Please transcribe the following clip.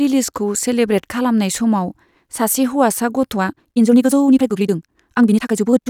रिलिजखौ celebrate खालामनाय समाव सासे हौवासा गथ'आ इनजुरनि गोजौनिफ्राय गोग्लैदों। आं बिनि थाखाय जोबोद दुखु